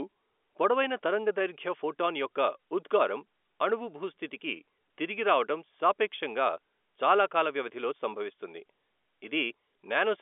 పొడవైన తరంగదైర్ఘ్య ఫోటాన్ యొక్క ఉద్గారం అణువు భూ స్థితికి తిరిగి రావడం సాపేక్షంగా చాలా కాల వ్యవధిలో సంభవిస్తుంది ఇది